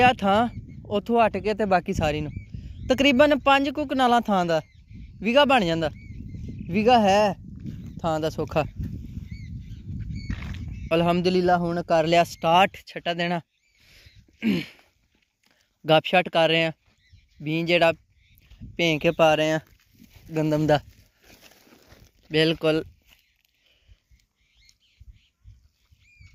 ਥਾਂ ਉੱਥੋਂ ਹਟ ਕੇ ਤੇ ਬਾਕੀ ਸਾਰੀ ਨੂੰ ਤਕਰੀਬਨ 5 ਕੁ ਕਨਾਲਾਂ ਥਾਂ ਦਾ ਵਿਗਾ ਬਣ ਜਾਂਦਾ ਵਿਗਾ ਹੈ ਥਾਂ ਦਾ ਸੋਖਾ ਅਲਹਮਦੁਲਿਲਾ ਹੁਣ ਕਰ ਲਿਆ ਸਟਾਰਟ ਛੱਟਾ ਦੇਣਾ ਸ਼ਾਟ ਕਰ ਰਹੇ ਆ ਵੀ ਜਿਹੜਾ ਭੇਂ ਕੇ ਪਾ ਰਹੇ ਆ ਗੰਦਮ ਦਾ ਬਿਲਕੁਲ